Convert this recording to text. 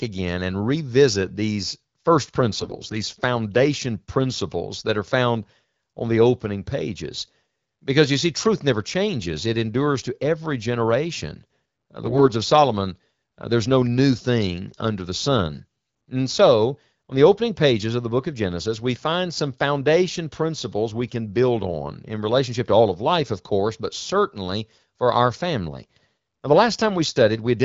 again and revisit these first principles, these foundation principles that are found on the opening pages. Because you see, truth never changes, it endures to every generation. Uh, the words of Solomon uh, there's no new thing under the sun. And so, on the opening pages of the book of Genesis, we find some foundation principles we can build on in relationship to all of life, of course, but certainly for our family. Now, the last time we studied, we